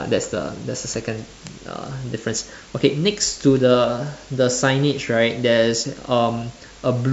that's the that's the second uh difference okay next to the the signage right there's um a